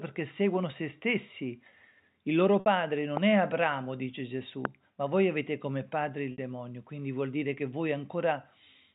perché seguono se stessi. Il loro padre non è Abramo, dice Gesù, ma voi avete come padre il demonio, quindi vuol dire che voi ancora